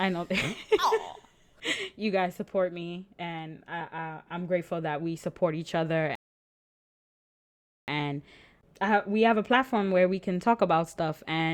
I know that you guys support me, and I, I, am grateful that we support each other and. we have a platform where we can talk about stuff and